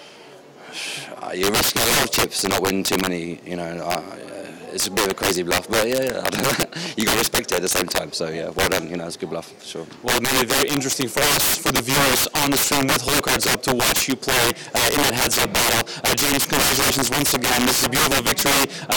you're risking a lot of chips to not win too many. You know, uh, it's a bit of a crazy bluff, but yeah, yeah you got respect it at the same time. So yeah, well done. You know, it's a good bluff, sure. Well, it made it very interesting for us, for the viewers on the stream with hole cards up to watch you play uh, in that heads up battle. Uh, James, congratulations once again. This is a beautiful victory. Uh,